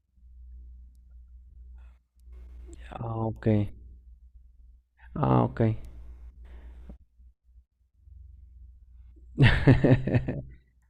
Ah, ok. Ah, ok.